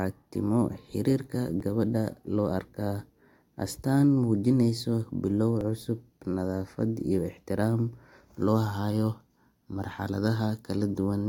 timo xiirka gabadha loo arkaa astaan muujinaysa bilow cusub, nadaafad iyo ixtiraam loo hayo marxaladaha kala duwan